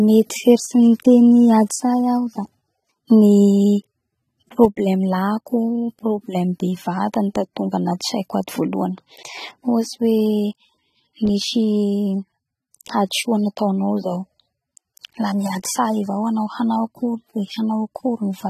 mieritseritsy ny teny ady tsay iaho da ny problemo lako problemo bevata ny tonga atsaiko ato voalohany ohatsy hoe misy hadisoa nataonao zao la miady tsay avao anao hanao akory toy hanao akory